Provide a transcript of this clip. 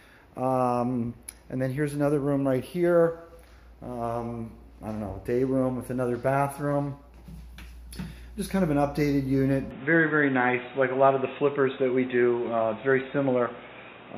Um, and then here's another room right here. Um, I don't know, day room with another bathroom. Just kind of an updated unit. Very, very nice. Like a lot of the flippers that we do, uh, very similar.